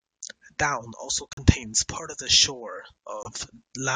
Down also contains part of the shore of Lough